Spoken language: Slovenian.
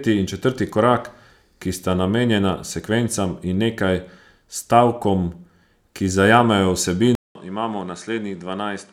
in četrti korak, ki sta namenjena sekvencam in nekaj stavkom, ki zajamejo vsebino, imamo naslednjih dvanajst